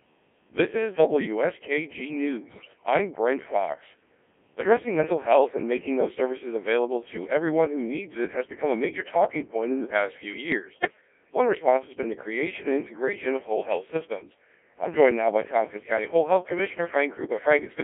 This is WSKG News. I'm Brent Fox. Addressing mental health and making those services available to everyone who needs it has become a major talking point in the past few years. One response has been the creation and integration of whole health systems. I'm joined now by Tompkins County Whole Health Commissioner Frank Krupa. Frank, it's good